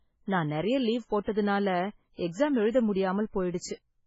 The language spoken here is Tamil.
நான் நிறைய லீவ் போட்டதனால எக்ஸாம் எழுத முடியாமல் போயிடுச்சு